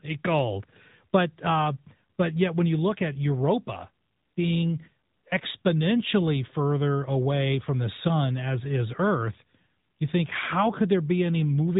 cold. But uh, but yet when you look at Europa being exponentially further away from the sun as is Earth, you think how could there be any moving